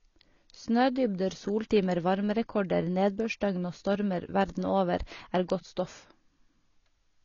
Snødybder, soltimer, varmerekorder, nedbørsdøgn og stormer verden over er godt stoff.